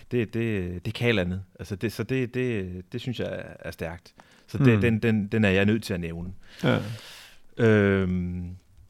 det, det, det kan andet. Altså det, så det, det, det synes jeg er stærkt. Så det, mm. den, den, den er jeg nødt til at nævne. Ja. Øhm,